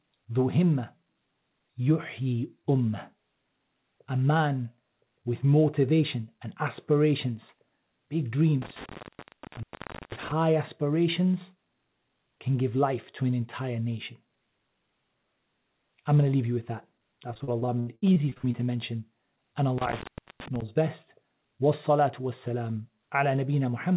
dhu himma yuhyi A man with motivation and aspirations, big dreams. high aspirations can give life to an entire nation. I'm going to leave you with that. That's what Allah made easy for me to mention. And Allah knows best. والصلاة والسلام على نبينا محمد